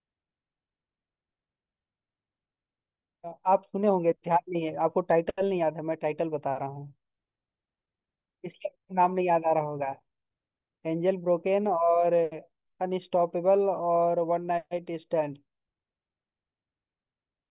आप सुने होंगे ध्यान नहीं है आपको टाइटल नहीं याद है मैं टाइटल बता रहा हूँ इसलिए नाम नहीं याद आ रहा होगा एंजल ब्रोकन और अनस्टॉपेबल और वन नाइट स्टैंड